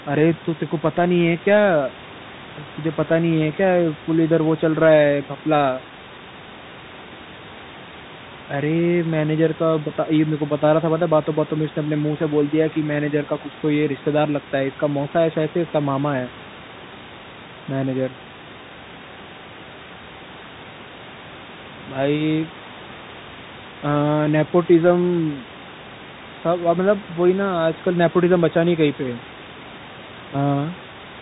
अरे तो तेको पता नहीं है क्या तुझे पता नहीं है क्या फुल इधर वो चल रहा है घपला अरे मैनेजर का बता ये मेरे को बता रहा था पता है बातों बातों में इसने अपने मुंह से बोल दिया कि मैनेजर का कुछ तो ये रिश्तेदार लगता है इसका मौसा है शायद से इसका मामा है मैनेजर भाई नेपोटिज्म सब अब मतलब वही ना आजकल नेपोटिज्म बचा नहीं कहीं पे हाँ